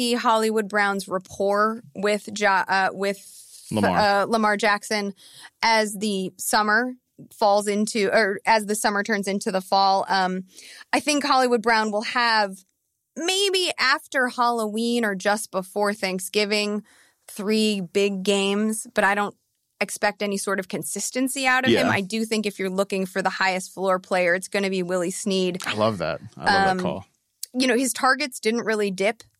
Hollywood Brown's rapport with ja, uh, with Lamar. Uh, Lamar Jackson as the summer falls into or as the summer turns into the fall. Um, I think Hollywood Brown will have maybe after Halloween or just before Thanksgiving three big games, but I don't expect any sort of consistency out of yeah. him. I do think if you're looking for the highest floor player, it's going to be Willie Snead. I love that. I love um, that call you know, his targets didn't really dip